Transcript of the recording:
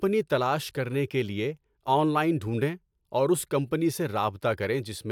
تلاش کرنے کے لیے، آن لائن ڈھونڈیں اور اُس کمپنی سے رابطہ کریں جس